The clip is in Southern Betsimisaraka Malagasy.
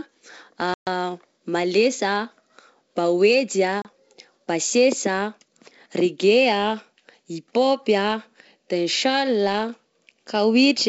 malesa, baoejy a, basesa, reggea, hip hop a, dance soul a, kaoitry,